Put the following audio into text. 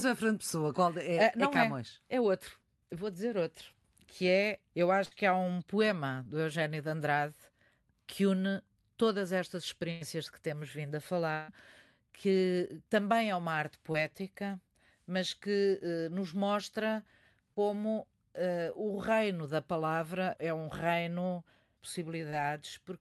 ou é Fernando Pessoa? Qual é-, eh, é, não é Camões? É, é outro. Vou dizer outro. Que é, eu acho que há um poema do Eugênio de Andrade que une todas estas experiências de que temos vindo a falar, que também é uma arte poética, mas que eh, nos mostra como o reino da palavra é um reino de possibilidades.